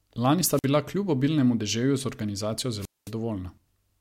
Lani sta bila kljub obilnemu deževju z organizacijo zadovoljna.